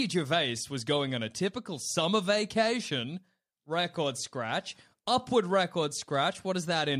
Gervais was going on a typical summer vacation, record scratch, upward record scratch. What does that